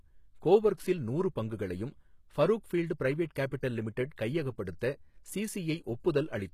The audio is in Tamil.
கோஒர்க்ஸ் இல் நூறு பங்குகளையும் ஃபரூக்ஃபீல்ட் பிரைவேட் கேப்பிடல் லிமிடெட் கையகப்படுத்த சிசிஐ ஒப்புதல்